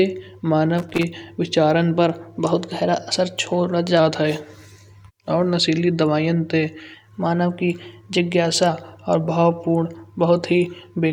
मानव के विचारन पर बहुत गहरा असर छोड़ जात है। और नशीली दवाईयाँ ते मानव की जिज्ञासा और भावपूर्ण बहुत ही